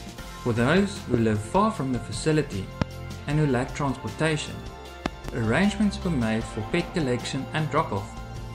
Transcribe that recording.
for those who live far from the facility and who lack transportation. Arrangements were made for pet collection and drop-off.